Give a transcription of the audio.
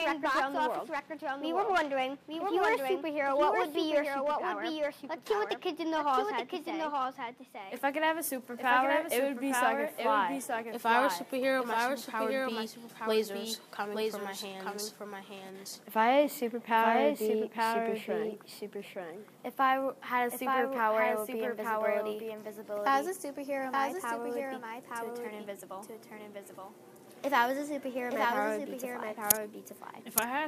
box office records around the world. We were wondering, if you were a superhero, what would be your superpower? Let's see what the kids in the halls had to say. If I could have a superpower, it would be so I could fly. If I were a superhero, my superpower would be lasers coming from my hands. If I had a superpower, it would be super strength. If I had a superpower, it would be invisibility. If I was a superhero, my power would be to turn invisible. If I was a superhero, my power would be to fly.